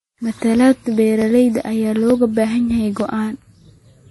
Metelaad beeralayda ayaa looga baahan yahay go'aannada.